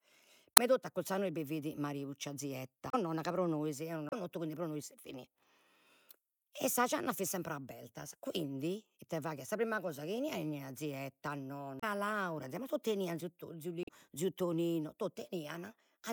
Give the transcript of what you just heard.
prima 'e totu accurzu a nois bi fit Mariuccia, zietta nonna, ca pro nois eo nonna connottu issa fit, e sas giannas fin sempre abertas, quindi ite faghes, sa prima cosa chi a zietta, a nonna, zia Laura totu inie, ziu ziu Tonino, totu 'enian a